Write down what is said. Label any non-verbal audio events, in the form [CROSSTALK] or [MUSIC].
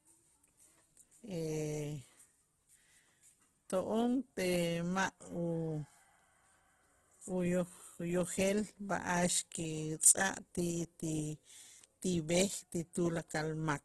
To'on [HESITATION] ma' u- uyoj uyojel b'a'ax kitz'aj ti- ti- ti b'ej ti tulakal mak,